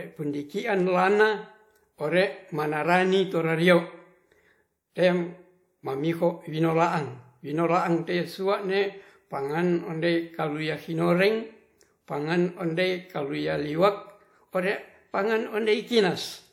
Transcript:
pundikian lana ore manarani torario ten mawiho winoraang, winoraang te sua'ne pangan onde kaluia hinireng pangan ondei kalia liwak ore pangan ondei kinas.